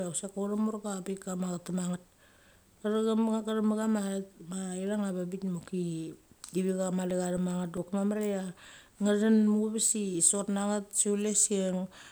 ia chusek autha morka a pik ama cha tek ma nget. Cha thek machama ithrang a vang bik ma a choki chevicha mali cha thek ma nget de chok mamar cha ngthen muchaves se sot nget se chule se,